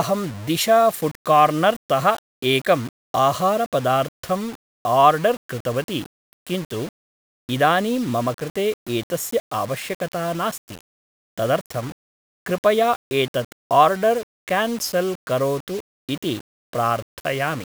अहं दिशा फ़ुड्‌कार्नर्तः एकम् आहारपदार्थम् आर्डर्‌ कृतवती किन्तु इदानीं मम कृते एतस्य आवश्यकता नास्ति तदर्थं कृपया एतत् आर्डर्‌ क्यान्सल्‌ करोतु इति प्रार्थयामि